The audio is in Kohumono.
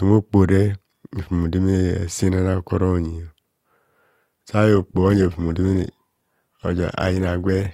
okpohore rofem odemene asenana okoro nyi sayen okpoho onyi rofem hodemene ga ayina gwe